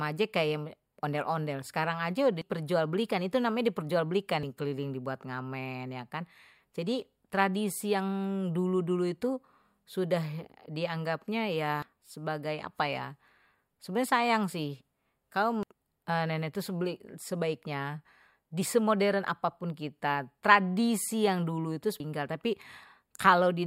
aje kayak ondel-ondel sekarang aja udah diperjualbelikan itu namanya diperjualbelikan keliling-keliling dibuat ngamen ya kan jadi tradisi yang dulu-dulu itu sudah dianggapnya ya sebagai apa ya sebenarnya sayang sih kalo nenek tu sebaiknya di semua modern apapun kita tradisi yang dulu itu sebenarnya ditinggal tapi kalau di